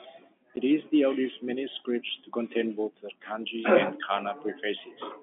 It is the oldest manuscript to contain both the kanji and kana prefaces.